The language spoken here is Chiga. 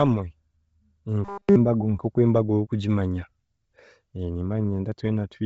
hamwe nk'okwe embaga nk'okwe embaga orikugimanya, nimba niinyenda twena